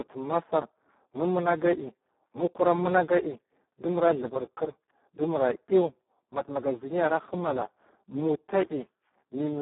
wulfuri masa wumuna gu ayi wo kura munaga ayi du mur aduburi kur dumura ayi matumagu suguyi ara humala mutu ayi mimi